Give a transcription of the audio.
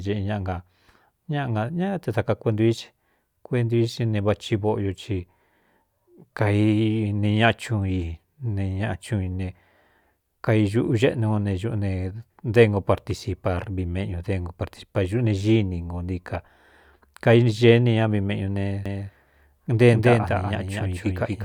ēꞌe ñꞌ na ñañate takakuentū i kuentu i si ne vachi voꞌoyu ci kaine ñaꞌa chuun i ne ñaꞌa chuun i ne kaiuꞌuxeꞌnu no ne ꞌ ne nté ngo participar vi méꞌñu déngo partisipa ñuꞌú ne gíni ngo ni ka kaige ni ña vi meꞌñu ne ntéé ntaꞌa ne ñaꞌa chuꞌun i kíkaꞌña